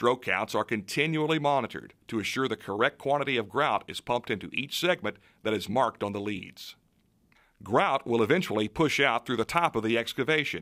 Stroke counts are continually monitored to assure the correct quantity of grout is pumped into each segment that is marked on the leads. Grout will eventually push out through the top of the excavation.